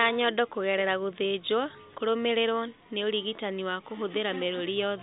nyondo kũgerera gũthĩnjwo kũrũmĩrĩirwo nĩ ũrigitani wa kũhũthĩra mĩrũri ya